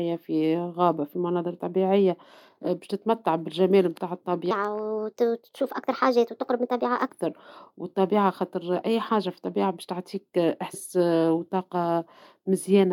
، في غابة في مناظر طبيعية باش تتمتع بالجمال نتاع الطبيعة ، وتشوف أكثر حاجات ، وتقرب من الطبيعة أكثر، والطبيعة خاطر أي حاجة في الطبيعة باش تعطيك احساس وطاقة مزيانة